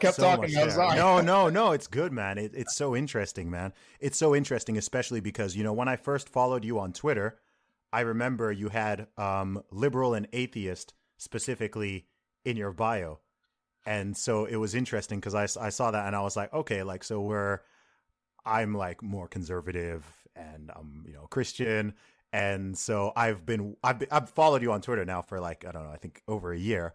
kept so talking. i No, no, no. It's good, man. It, it's so interesting, man. It's so interesting, especially because you know when I first followed you on Twitter, I remember you had um, liberal and atheist specifically in your bio. And so it was interesting because I, I saw that and I was like, okay, like, so we're, I'm like more conservative and I'm, you know, Christian. And so I've been, I've, been, I've followed you on Twitter now for like, I don't know, I think over a year.